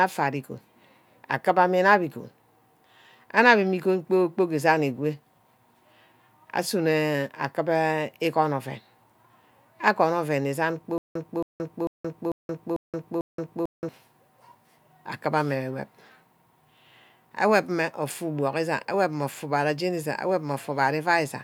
avarí îgon. akimma inep îgon anap îgon kpor-kpork esan îgo asunne akima igwune oven, ogone-oven Esan kpor-kpork, akiba mme ke ewop-wop, ewop mme offe ubok isan, awop mme offe ubara jeni esan, awop mma offe ubara evia esan,